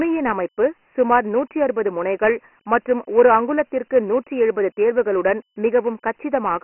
துணியின் அமைப்பு சுமார் நூற்றி அறுபது முனைகள் மற்றும் ஒரு அங்குலத்திற்கு நூற்றி எழுபது தேர்வுகளுடன் மிகவும் கச்சிதமாக